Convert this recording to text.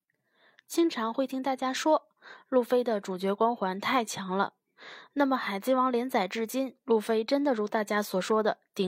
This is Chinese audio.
经常会听大家说路飞的主角光环太强了。那么，《海贼王》连载至今，路飞真的如大家所说的顶